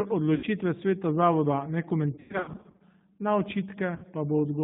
odločitve sveta zavoda ne komentira, na očitke pa bo